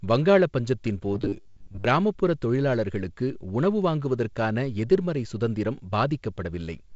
வங்காள பஞ்சத்தின் போது, கிராமப்புற தொழிலாளர்களுக்கு உணவு வாங்குவதற்கான எதிர்மறை சுதந்திரம் பாதிக்கப்படவில்லை.